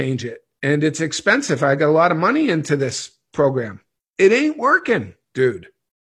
change it and it's expensive i got a lot of money into this program it ain't working dude